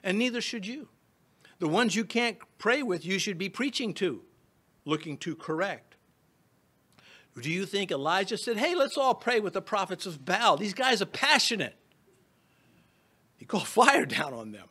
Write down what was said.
and neither should you. The ones you can't pray with, you should be preaching to, looking to correct. Do you think Elijah said, Hey, let's all pray with the prophets of Baal? These guys are passionate. He called fire down on them.